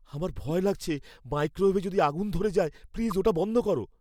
আমার ভয় লাগছে মাইক্রোওয়েভে যদি আগুন ধরে যায়। প্লিজ ওটা বন্ধ করো।